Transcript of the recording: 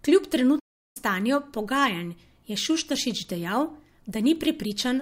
Kljub trenutnemu stanju pogajanj je Šuštaršič dejal, da ni prepričan,